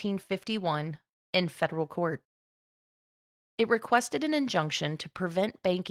1951, in federal court. It requested an injunction to prevent Behncke